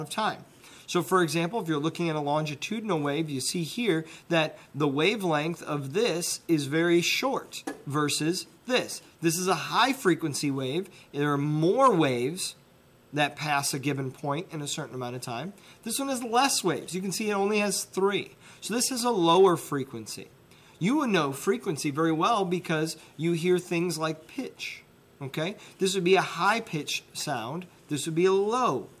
of time. So for example, if you're looking at a longitudinal wave, you see here that the wavelength of this is very short versus this. This is a high frequency wave. There are more waves that pass a given point in a certain amount of time. This one has less waves. You can see it only has three. So this is a lower frequency. You would know frequency very well because you hear things like pitch. Okay? This would be a high pitch sound. This would be a low